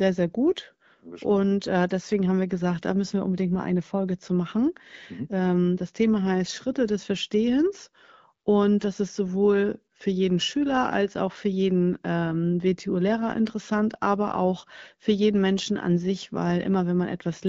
sehr, sehr gut. Und äh, deswegen haben wir gesagt, da müssen wir unbedingt mal eine Folge zu machen. Mhm. Ähm, das Thema heißt Schritte des Verstehens. Und das ist sowohl für jeden Schüler als auch für jeden ähm, WTU-Lehrer interessant, aber auch für jeden Menschen an sich, weil immer wenn man etwas